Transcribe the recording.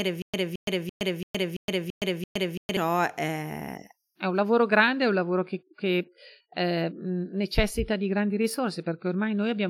perciò è... È un lavoro grande, è un lavoro che, che eh, necessita di grandi risorse perché ormai noi abbiamo